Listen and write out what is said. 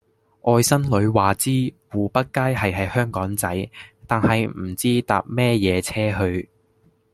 外甥女話知湖北街係喺香港仔但係唔知搭咩野車去